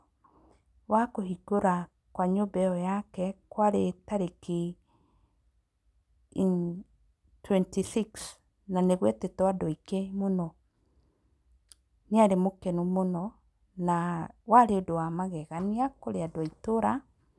wa kũhingũra kwa nyũmba ĩyo yake, kwarĩ tarĩki i twenty six na nĩ gwetĩtwo andũ aingĩ mũno, nĩ arĩ mũkenu mũno, na warĩ ũndũ wa magegania kũrĩ andũ aitũra,